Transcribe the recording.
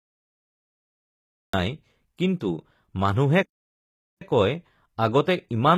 গুৱাহাটীখন নাই কিন্তু মানুহে কয় আগতে ইমান